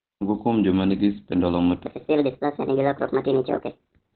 Moko kuom joma nigi spondlometaphyseal dysplasia nigi lokruok matin e choke.